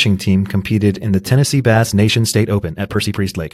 Team competed in the Tennessee Bass Nation State Open at Percy Priest Lake.